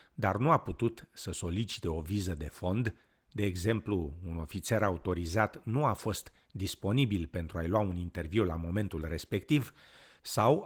dar nu a putut să solicite o viză de fond, de exemplu, un ofițer autorizat nu a fost disponibil pentru a-i lua un interviu la momentul respectiv sau